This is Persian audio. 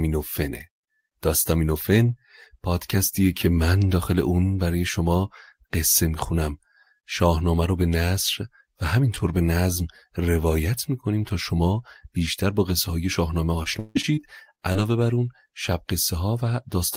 داستامینوفنه داستامینوفن پادکستیه که من داخل اون برای شما قصه میخونم شاهنامه رو به نصر و همینطور به نظم روایت میکنیم تا شما بیشتر با قصه های شاهنامه آشنا بشید علاوه بر اون شب قصه ها و داستان